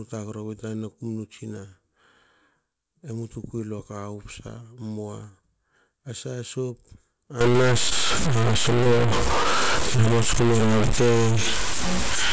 tagro wi tanen aku munu tsina a emu tukui lu a kawu psa emoa a sasop, a slo. te hamatsku mera bete